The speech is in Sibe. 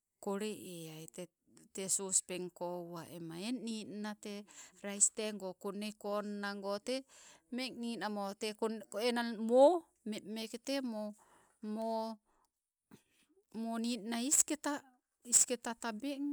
Kole eai tee te sospengko uwa emma, eng ninna tee rais tego konne ko nngo te mmen ninamo te kone enang moo, mengmeke, tee moo ninna isketa, isketa tabeng,